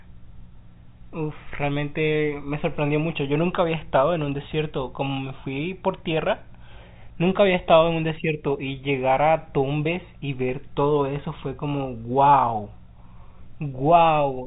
Uf, realmente me sorprendió mucho. Yo nunca había estado en un desierto, como me fui por tierra, nunca había estado en un desierto y llegar a Tumbes y ver todo eso fue como wow. Wow,